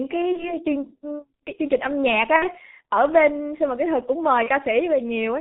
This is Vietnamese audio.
cái chương cái chương trình âm nhạc ấy ở bên sư phạm kỹ thuật cũng mời ca sĩ về nhiều ấy